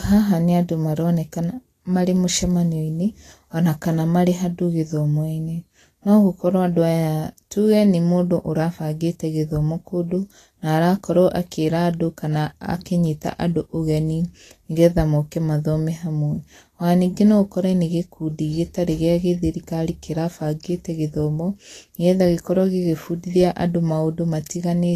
haha nĩ andũ maronekana marĩ mũcemanio-inĩ, ona kana marĩ handũ gĩthomo-inĩ. No gũkorwo andũ aya tuge nĩ mũndũ ũrabangĩte gĩthomo kũndũ, na arakorwo akĩĩra andũ kana akĩnyita andũ ũgeni nĩgetha moke mathome hamwe. Ona ningĩ no ũkore nĩ gĩkundi gĩtarĩ gĩa gĩthirikari kĩrabangĩte gĩthomo, nĩgetha gĩkorwo gĩgĩbundithia andũ maũndũ matiganĩte,